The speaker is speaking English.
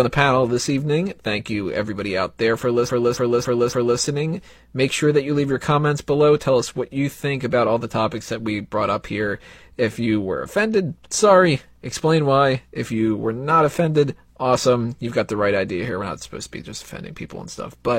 the panel this evening. Thank you everybody out there for listening. Make sure that you leave your comments below. Tell us what you think about all the topics that we brought up here. If you were offended, sorry. Explain why. If you were not offended, awesome. You've got the right idea here. We're not supposed to be just offending people and stuff. But